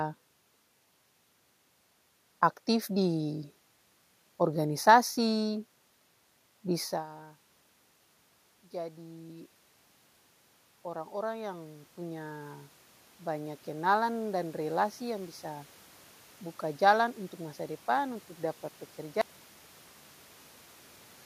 aktiv diorganisasi, bisa jadi orang-orang yang punya banya kenalan dan relasi yang bisa buka jalan untuk masa depan untuk dapat pekerjaan.